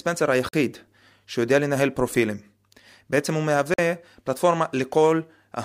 הדיספנסר היחיד שיודע לנהל פרופילים. בעצם הוא מהווה פלטפורמה לכל